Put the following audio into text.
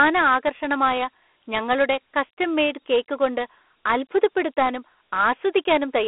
ആകർഷണമായ ഞങ്ങളുടെ custom made cake കൊണ്ട് അത്ഭുതപ്പെടുത്താനും ആസ്വദിക്കാനും